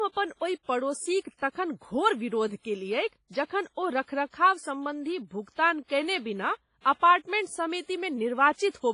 अपन ओहि पड़ोसीक तखन घोर विरोध कएलियैक जखन ओ रखरखाव सम्बन्धी भुगतान कयने बिना अपार्टमेंट समितिमे निर्वाचित होबय